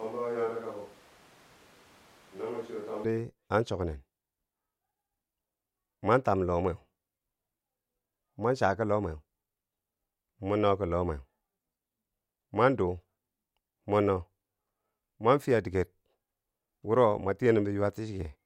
tombo yori kabo, na mo choo tomdi an chognen mon tam lohmweu, mon cha loh mweu mon duu mo noo, mon fiya diger wuro mo tiyenum biyuwar ti chike